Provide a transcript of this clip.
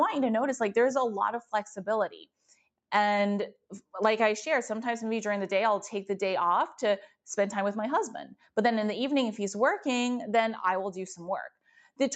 want you to notice like there's a lot of flexibility. And like I share, sometimes maybe during the day I'll take the day off to spend time with my husband. But then in the evening, if he's working, then I will do some work. The